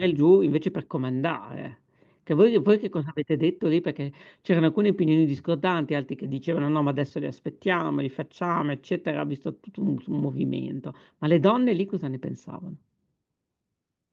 giù invece per comandare. Che voi, voi che cosa avete detto lì? Perché c'erano alcune opinioni discordanti, altri che dicevano no, ma adesso li aspettiamo, li facciamo, eccetera. Ha visto tutto un, un movimento. Ma le donne lì cosa ne pensavano?